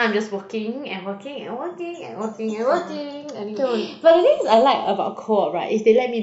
I'm just working and working and working and working and working anyway but the thing is I like about co-op right is they let me